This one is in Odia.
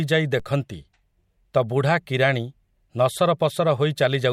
ଦୌଡ଼ିଯାଇ ଦେଖନ୍ତି, ତ ବୁଢ଼ା କିରାଣି ନସରପସର ହୋଇ